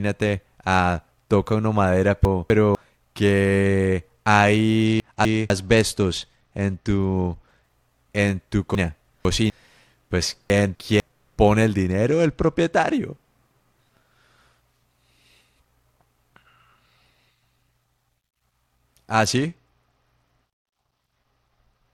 imagínate, ah, toca una madera, pero que hay asbestos en tu, en tu cocina. Pues, ¿quién pone el dinero? El propietario. ¿Ah, sí?